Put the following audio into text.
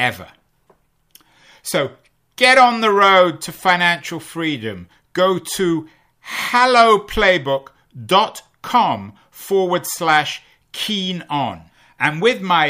So get on the road to financial freedom go to helloplaybook.com forward slash keen on. And with my